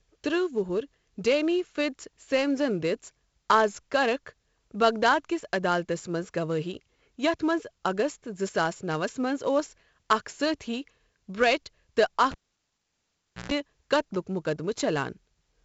ترٕہ وُہُر ڈینی فٹزسیمنزَن دِژ آز کرخ، بغداد کِس عدالتَس منٛز گوٲہی یَتھ منٛز اگست زٕ ساس نَوَس منٛز اوس اکھ سٲتھی برٹ تہٕ اکھ قتلُک مقدمہٕ چلان۔